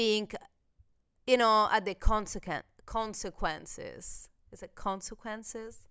think you know at the consequent consequences is it consequences